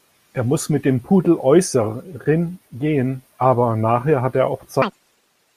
Er muss mit dem Pudel äußerln gehen, aber nachher hat er auch Zeit.